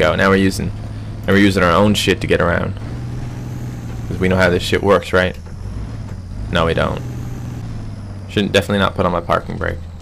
go. Now we're using, now we're using our own shit to get around. Cause we know how this shit works, right? No, we don't. Shouldn't definitely not put on my parking brake.